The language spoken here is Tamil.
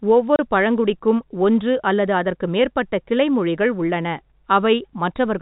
ஒவ்வொரு பழங்குடிக்கும் ஒன்று அல்லது அதற்கு மேற்பட்ட கிளைமொழிகள் உள்ளன, அவை மற்றவர்களுக்குப்